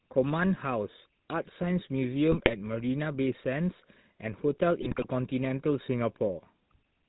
Command House ArtScience Museum at Marina Bay Sands and Hotel Intercontinental Singapore